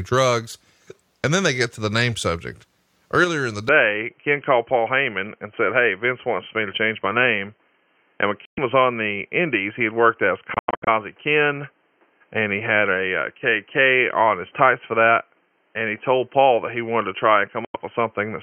drugs? And then they get to the name subject. Earlier in the day, Ken called Paul Heyman and said, Hey, Vince wants me to change my name. And when Ken was on the Indies, he had worked as Kamikaze Ken and he had a uh, KK on his tights for that. And he told Paul that he wanted to try and come up with something that